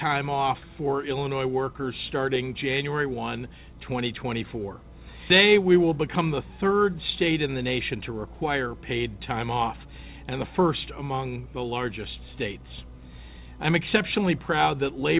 time off for Illinois workers starting January 1, 2024. Today, we will become the third state in the nation to require paid time off, and the first among the largest states. I'm exceptionally proud that